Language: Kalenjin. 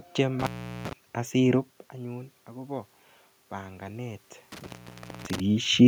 tukche asirup anyun akopo panganet sikishet